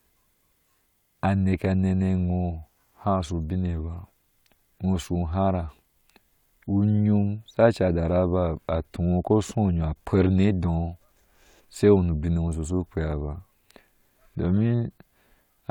aneke aneni iwɔɔ husu ubine ba inwɔɔ su hara uyom shasha agara tu no sho onyo apar ne nɔɔ shewɔ nu bim ewɔɔ shukpea ba domin